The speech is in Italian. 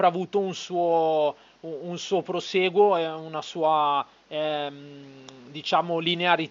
avuto un suo, un un suo proseguo e una sua ehm, diciamo linearità,